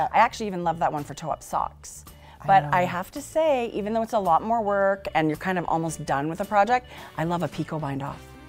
I actually even love that one for toe up socks. But I, I, have to say, even though it's a lot more work and you're kind of almost done with a project, I love a picot bind off.